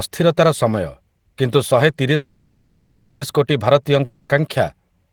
ଅସ୍ଥିରତାର ସମୟ, କିନ୍ତୁ ଶହେତିରଶି କୋଟି ଭାରତୀୟଙ୍କ ଆକାଂକ୍ଷା